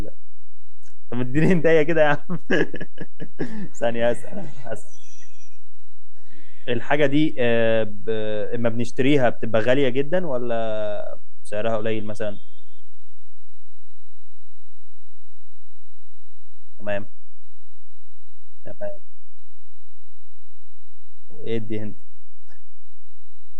طب اديني هدايا كده يا عم ثانية اسأل اسأل الحاجة دي آه، ب... اما بنشتريها بتبقى غالية جدا ولا سعرها قليل مثلا تمام تمام ادي هند